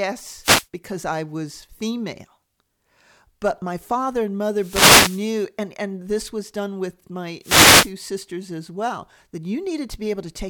yes because I was female. But my father and mother both knew, and, and this was done with my, my two sisters as well, that you needed to be able to take